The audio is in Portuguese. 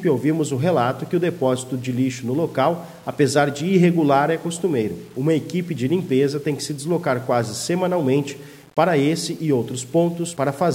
ouvimos o relato que o depósito de lixo no local, apesar de irregular, é costumeiro. Uma equipe de limpeza tem que se deslocar quase semanalmente para esse e outros pontos para fazer